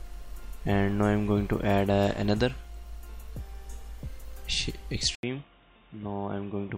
and now I'm going to add uh, another extreme now I'm going to